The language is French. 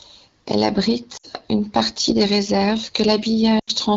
Elle abrite une partie des réserves que l’habillage